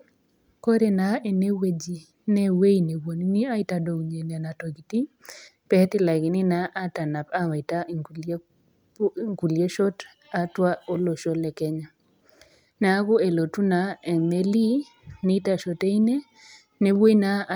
ore ene wueji naa ewueji nepuonuni aitadounye Nena tokitin, pee etilakini naa atanap awaita inkulie shot e atua olosho le Kenya. Neaku elotu naa emeli neitasho teine, nepuoi naa